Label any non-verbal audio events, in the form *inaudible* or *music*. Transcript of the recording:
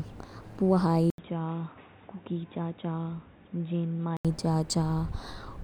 *noise* पुआर्ह चा, *noise* कुकीचा चा। *noise* जेन्माईचा चा, *noise*